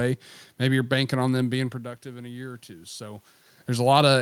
away. Maybe you're banking on them being productive in a year or two. So there's a lot of